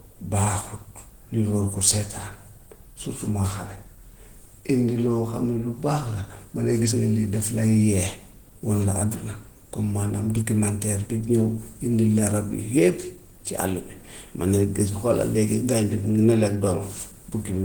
baaxut nit waru ko seetaan surtoutment xale, indil loo xam ne lu baax la dangay gis ne lii daf lay yee, wan la àdduna comme maanaam documentaire bi boo indil la rab yi yëpp ci àll bi. Mën nañ gis xoolal léegi gaynde bi mu ngi le ak doomam, bukki bi